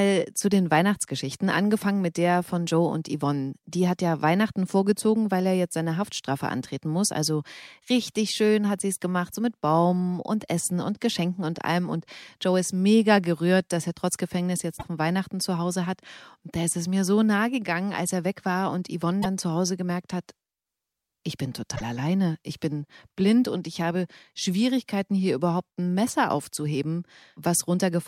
mal zu den Weihnachtsgeschichten, angefangen mit der von Joe und Yvonne. Die hat ja Weihnachten vorgezogen, weil er jetzt seine Haftstrafe antreten muss. Also richtig schön hat sie es gemacht, so mit Baum und Essen und Geschenken und allem. Und Joe ist mega gerührt, dass er trotz Gefängnis jetzt noch ein Weihnachten zu Hause hat. Und da ist es mir so nahe gegangen, als er weg war und Yvonne dann zu Hause gemerkt hat, ich bin total alleine, ich bin blind und ich habe Schwierigkeiten, hier überhaupt ein Messer aufzuheben, was runtergefallen